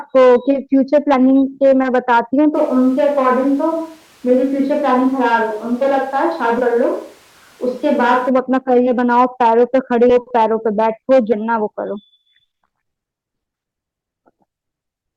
आपको कि future planning के मैं बताती हूँ तो उनके अकॉर्डिंग तो मेरी फ्यूचर प्लानिंग खराब है उनको लगता है शादी कर लो उसके बाद तुम अपना करियर बनाओ पैरों पे खड़ी हो पैरों पे बैठो करना वो करो